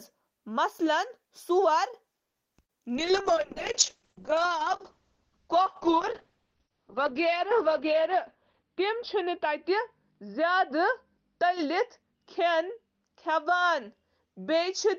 پیشکشَس